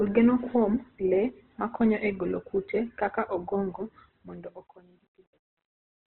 geno kuom le makonyo e golo kute kaka ongogo mondo okonygi pidho cham.